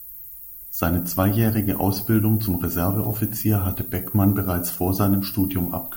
Seine zweijährige Ausbildung zum Reserveoffizier hatte Beckmann bereits vor seinem Studium